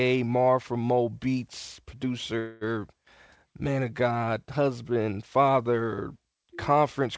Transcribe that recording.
Marv from Mo Beats, producer, man of God, husband, father, conference